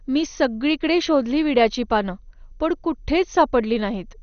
मी सगळीकडे शोधली विड्याची पानं, पण कुठेच सापडली नाहीत.